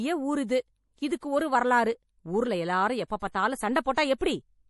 ஊர் இது, இதுக்கு ஒரு வரலாறு, ஊர்ல எல்லாரும் எப்ப பார்த்தாலும் சண்டை போட்டா எப்படி?